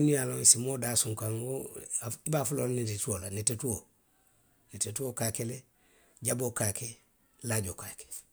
Minnu ye a loŋ i se moo daa sunkaŋ, wo, e, i be a foloo la netetuo la, netetuo. Netetuo ka a ke le. jaboo ka a ke, laajoo ka a ke,.